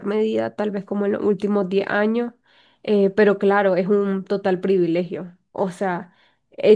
medida, tal vez como en los últimos 10 años, eh, pero claro, es un total privilegio. O sea, eh,